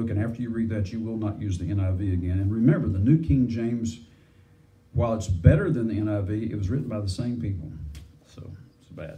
And after you read that, you will not use the NIV again. And remember, the New King James while it's better than the NIV, it was written by the same people.